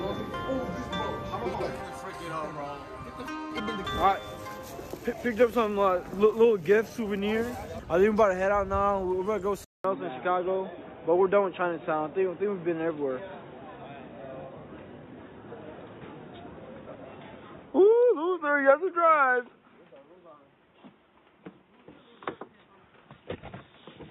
bro. Get the in the Picked up some uh, like little gift souvenir. I think we're about to head out now. We're about to go somewhere else in Chicago, but we're done with Chinatown. I think, I think we've been everywhere. Ooh, loser, yes, a drive.